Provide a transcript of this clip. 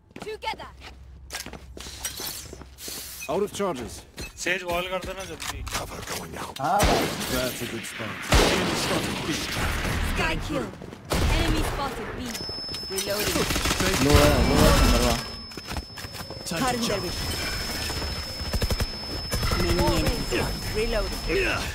Together. Out of charges. Sage wall कर देना जल्दी. Cover going out. हाँ. Ah, That's a good spot. Sky kill. Enemy Reloading.